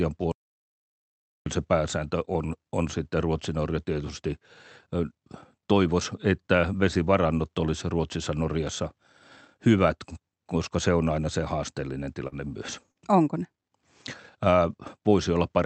puoleltakin, kyllä se pääsääntö on, on sitten Ruotsi, Norja tietysti. Toivos, että vesivarannot olisi Ruotsissa, Norjassa hyvät, koska se on aina se haasteellinen tilanne myös. Onko ne? Ää, voisi olla